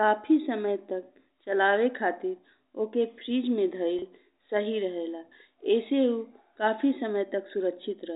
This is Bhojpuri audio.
काफी समय तक चलावे खातिर ओहके फ्रिज में डाली सही रहेला। एहसे ऊ काफी समय तक सुरक्षित